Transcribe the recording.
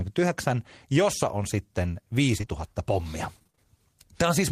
99, jossa on sitten 5000 pommia. Tämä on siis